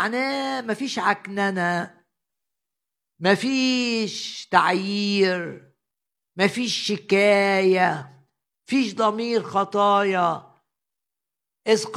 معناه مفيش عكننة مفيش تعيير مفيش شكاية مفيش ضمير خطايا إذ